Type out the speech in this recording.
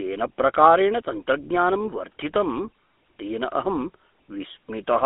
येन प्रकारेण तन्त्रज्ञानं वर्धितं तेन अहं विस्मितः